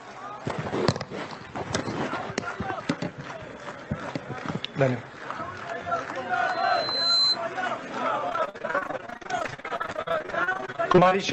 धन्यवाद कुमारी